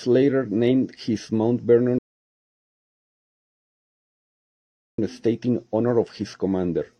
later named his Mount Vernon estate in honor of his commander.